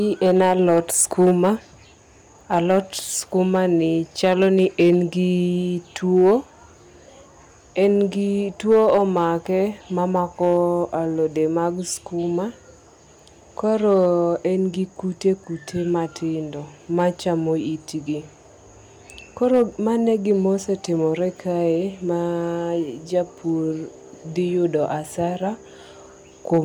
en alot skuma, alot skumani chalo ni en gi tuo, en gi tuo omake ma mako alode mag skuma koro en gi kute kute matindo machamo itgi, koro mano e gima osetimore kae ma japur dhiyudo hasara kuom